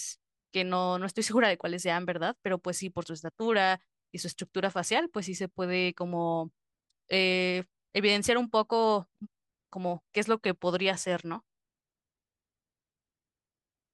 que no, no estoy segura de cuáles sean, ¿verdad? Pero pues sí, por su estatura y su estructura facial, pues sí se puede como eh, evidenciar un poco como qué es lo que podría hacer, ¿no?